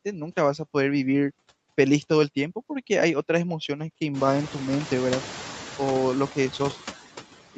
nunca vas a poder vivir feliz todo el tiempo porque hay otras emociones que invaden tu mente, ¿verdad? O lo que sos.